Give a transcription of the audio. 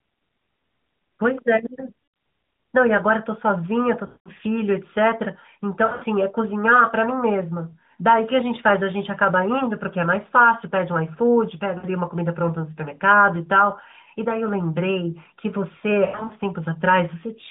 Pois é. Não, e agora eu tô sozinha, tô filho, etc. Então, assim, é cozinhar pra mim mesma. Daí o que a gente faz? A gente acaba indo porque é mais fácil, pede um iFood, pega ali uma comida pronta no supermercado e tal. E daí eu lembrei que você, há uns tempos atrás, você